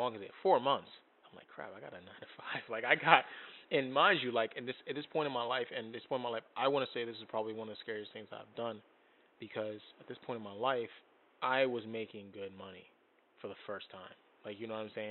long is it? Four months. I'm like, crap, I got a nine to five. Like, I got, and mind you, like, at this, at this point in my life, and this point in my life, I want to say this is probably one of the scariest things I've done because at this point in my life, I was making good money for the first time. Like, you know what I'm saying?